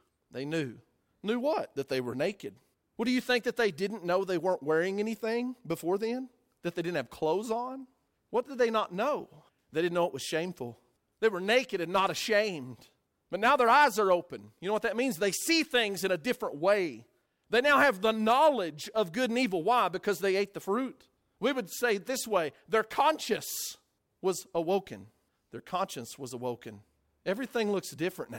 They knew. Knew what? That they were naked. What do you think that they didn't know they weren't wearing anything before then? That they didn't have clothes on? What did they not know? They didn't know it was shameful. They were naked and not ashamed. But now their eyes are open. You know what that means? They see things in a different way. They now have the knowledge of good and evil. Why? Because they ate the fruit. We would say this way their conscience was awoken. Their conscience was awoken. Everything looks different